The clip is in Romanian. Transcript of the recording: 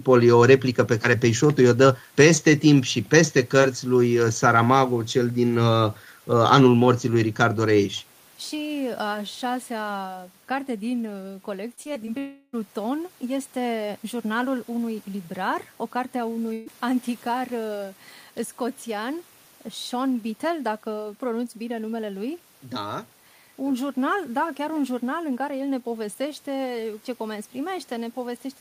E o replică pe care Peixotul i-o dă peste timp și peste cărți lui uh, Saramago, cel din uh, uh, Anul Morții lui Ricardo Reis. Și a uh, șasea carte din uh, colecție, din Pluton, este jurnalul unui librar, o carte a unui anticar uh, scoțian, Sean Beetle, dacă pronunț bine numele lui, da. Un jurnal, da, chiar un jurnal în care el ne povestește ce comenzi primește, ne povestește